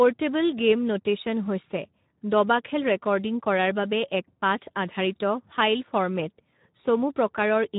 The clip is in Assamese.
পোৰ্টেবল গেম নোটেচন হৈছে দবা খেল ৰেকৰ্ডিং কৰাৰ বাবে এক পাঠ আধাৰিত ফাইল ফৰ্মেট চমু প্ৰকাৰৰ